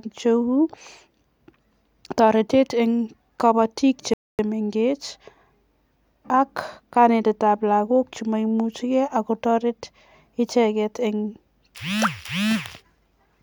cheu toretet en kobootik chemengech, ak kanetetab lagook chemoimuchigee ak kotoret icheget en